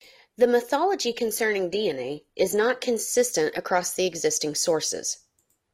The mythology concerning Dione is not consistent across the existing sources.